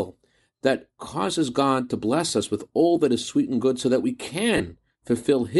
that causes God to bless us with all that is sweet and good so that we can fulfill